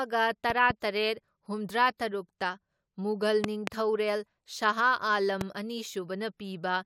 ꯑꯃꯒ ꯇꯔꯥꯇꯔꯦꯠ ꯍꯨꯝꯗ꯭ꯔꯥꯇꯔꯨꯛꯇ ꯃꯨꯘꯜ ꯅꯤꯡꯊꯧꯔꯦꯜ ꯁꯥꯍ ꯑꯥꯂꯝ ꯑꯅꯤꯁꯨꯕꯅ ꯄꯤꯕ